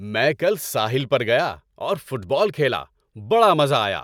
میں کل ساحل پر گیا اور فٹ بال کھیلا۔ بڑا مزہ آیا۔